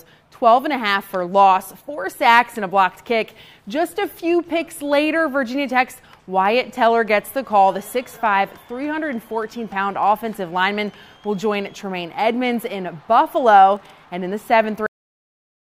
12 and a half for loss, four sacks, and a blocked kick. Just a few picks later, Virginia Tech's Wyatt Teller gets the call. The 6'5", 314-pound offensive lineman will join Tremaine Edmunds in Buffalo. And in the seventh